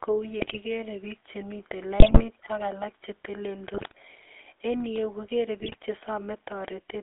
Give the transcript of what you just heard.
kouye kigeere bik chemiten lainit ak alak cheteleldos, en yuh kegeere biik chesome toretet